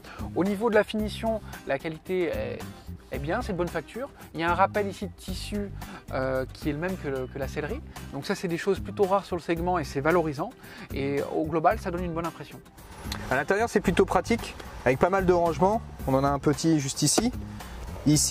Au niveau de la finition, la qualité est, bien, c'est de bonne facture. Il y a un rappel ici de tissu euh, qui est le même que, la sellerie. Donc ça, c'est des choses plutôt rares sur le segment et c'est valorisant. Et au global, ça donne une bonne impression. À l'intérieur, c'est plutôt pratique, avec pas mal de rangements. On en a un petit juste ici. Ici,